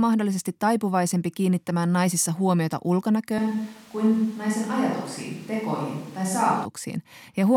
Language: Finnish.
mahdollisesti taipuvaisempi kiinnittämään naisissa huomiota ulkonäköön kuin naisen ajatuksiin, tekoihin tai saavutuksiin, ja